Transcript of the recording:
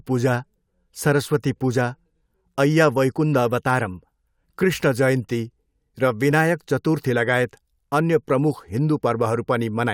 पूजा, सरस्वती पूजा, अय्या वैकुन्द अवतारम्, कृष्ण जयन्ती र विनायक चतुर्थीलगायत अन्य प्रमुख हिन्दू पर्वहरू पनि